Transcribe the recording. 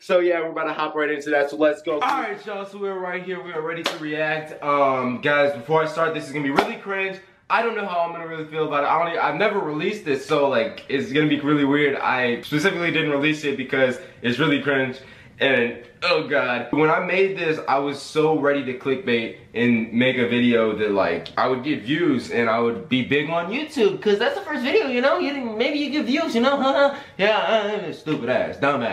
so yeah, we're about to hop right into that. So let's go. alright you All right, y'all. So we're right here. We are ready to react. Um, guys, before I start, this is gonna be really cringe. I don't know how I'm gonna really feel about it. I don't, I've never released this, so like, it's gonna be really weird. I specifically didn't release it because it's really cringe and oh god when I made this I was so ready to clickbait and make a video that like I would get views and I would be big on YouTube because that's the first video you know you maybe you get views you know yeah uh, stupid ass dumb